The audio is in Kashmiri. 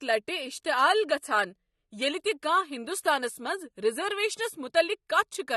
لٹہ اشتعال گژھان ییٚلہ تِہ کانٛہہ ہنٛدستانس منٛز ریزرویشنس متعلق کتھ چھ